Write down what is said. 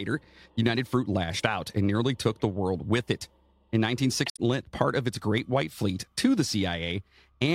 United Fruit lashed out and nearly took the world with it. In 1961, lent part of its Great White Fleet to the CIA and